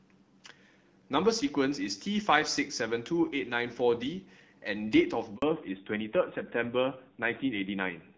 number sequence is T five six seven two eight nine four D and date of birth is twenty third September nineteen eighty nine